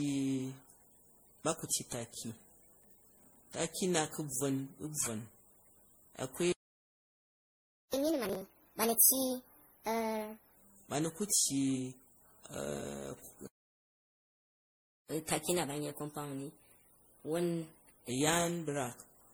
tyyi taki taki na ku bvwon u bvwon, akwai anyyi nu mani banu tyyi ba nu ku tyyi taki na ban yei compound u ni won ayaan brak